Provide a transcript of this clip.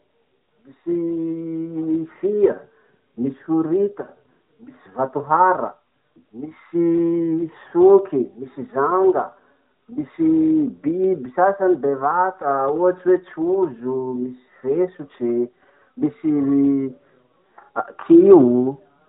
misy fia, misy horita, misy vato hara, misy soky, misy zanga, misy biby sasany bevata ohatsy hoe trozo, misy fesotry, misy kio.